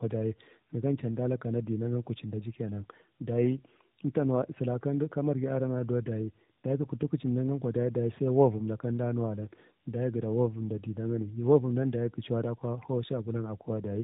ko daye negan chan da layu kana dinaghan kuchindaahi, daye umtanulak sira ka marghi are duwa daye ga kurti kuchimdan gan ko daye sai louvomda kanda nuwa ye wuvom dan daye ga chuwata hau shabulou na kowa daye